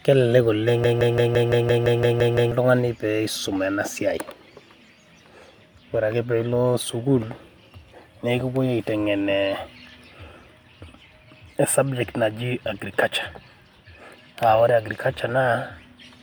oleng oltungani peisum enasiai, ore akepilo sukul ma ekipoi aitengen subject najib agriculture ore agriculture na